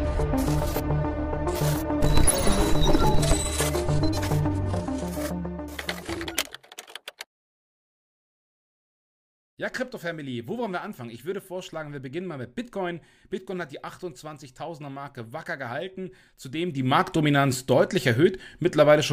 Ja, Crypto Family, wo wollen wir anfangen? Ich würde vorschlagen, wir beginnen mal mit Bitcoin. Bitcoin hat die 28.000er Marke wacker gehalten, zudem die Marktdominanz deutlich erhöht, mittlerweile schon